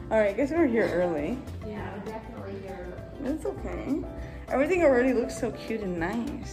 All right, I guess we were here early. Yeah, definitely here. It's okay. Everything already looks so cute and nice.